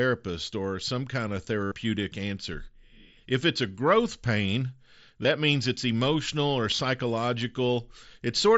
therapist or some kind of therapeutic answer. If it's a growth pain, that means it's emotional or psychological. It sort